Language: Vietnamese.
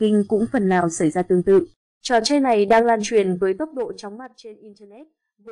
kinh cũng phần nào xảy ra tương tự. Trò chơi này đang lan truyền với tốc độ chóng mặt trên Internet, với